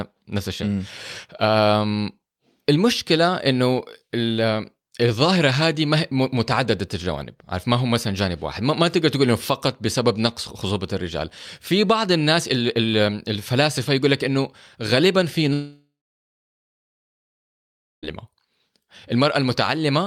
نفس الشيء المشكله انه الظاهرة هذه ما متعددة الجوانب، عارف ما هو مثلا جانب واحد، ما تقدر تقول انه فقط بسبب نقص خصوبة الرجال. في بعض الناس الفلاسفة يقول لك انه غالبا في متعلمة، المرأة المتعلمة